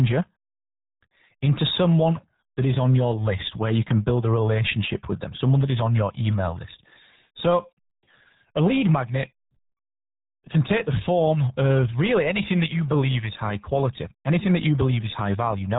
into someone that is on your list where you can build a relationship with them, someone that is on your email list. So a lead magnet can take the form of really anything that you believe is high quality, anything that you believe is high value. Now,